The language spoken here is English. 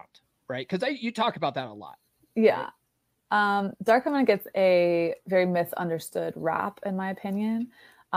right? Because you talk about that a lot. Yeah. Right? Um, dark feminine gets a very misunderstood rap, in my opinion.